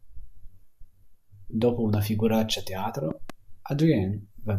Dopo una figuraccia a teatro Adrien va